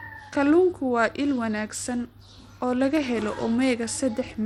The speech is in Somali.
Kalluunku waa il wanaagsan oo laga helo omega-saddex